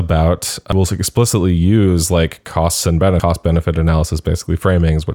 about will explicitly use like costs and benefits, cost benefit analysis, basically framings when